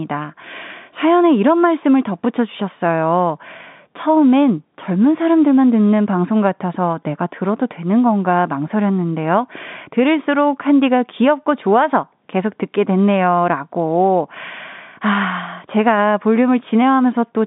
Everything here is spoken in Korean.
사연에 이런 말씀을 덧붙여 주셨어요. 처음엔 젊은 사람들만 듣는 방송 같아서 내가 들어도 되는 건가 망설였는데요. 들을수록 한디가 귀엽고 좋아서 계속 듣게 됐네요. 라고. 아, 제가 볼륨을 진행하면서 또